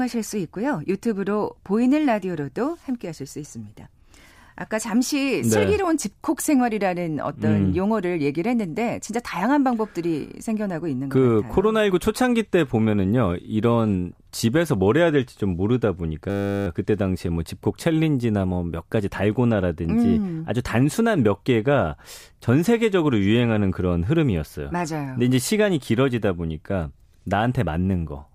수 있고요. 유튜브로 보이는 라디오로도 함께 하실 수 있습니다. 아까 잠시 네. 슬기로운 네. 집콕 생활이라는 어떤 음. 용어를 얘기를 했는데 진짜 다양한 방법들이 생겨나고 있는 그것 그 같아요. 코로나19 초창기 때 보면은요. 이런 집에서 뭘 해야 될지 좀 모르다 보니까 그때 당시에 뭐 집콕 챌린지나 뭐 몇 가지 달고나라든지 음. 아주 단순한 몇 개가 전 세계적으로 유행하는 그런 흐름이었어요. 맞아요. 근데 이제 시간이 길어지다 보니까 나한테 맞는 거,